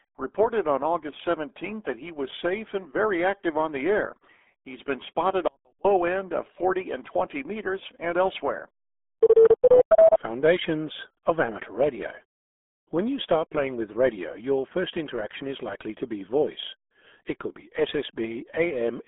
reported on August 17 that he was safe and very active on the air. He's been spotted low end of 40 and 20 meters and elsewhere. Foundations of Amateur Radio When you start playing with radio, your first interaction is likely to be voice. It could be SSB, AM,